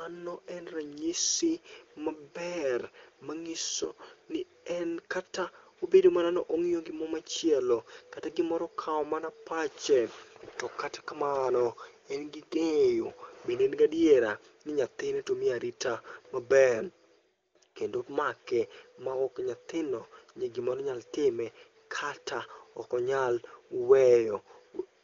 Mano en ranyisi maber mang'iso ni en kata obedo mana ni ong'iyo gimoro machielo, kata gimoro okawo mana pache. To kata kamano en gi geeyo bende en gadiera ni nyathine tomi arita maber, kendo make maokni nyathino ni gimoro ni nyal time. Kata okanyal weyo